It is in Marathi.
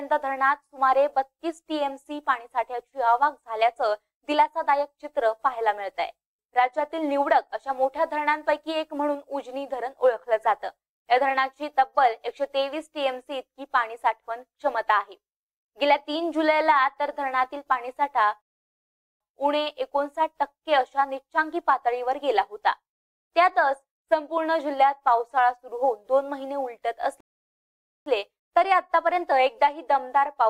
धरणात सुमारे बत्तीस टीएमसी पाणीसाठ्याची आवक झाल्याचं दिलासादायक चित्र पाहायला मिळत आहे राज्यातील निवडक अशा मोठ्या धरणांपैकी एक म्हणून उजनी धरण ओळखलं जातं या धरणाची तब्बल एकशे तेवीस टीएमसी इतकी पाणी साठवण क्षमता आहे गेल्या तीन जुलैला तर धरणातील पाणीसाठा उणे एकोणसाठ टक्के अशा निच्चांकी पातळीवर गेला होता त्यातच संपूर्ण जिल्ह्यात पावसाळा सुरू होऊन दोन महिने उलटत असले तरी आतापर्यंत एकदाही दमदार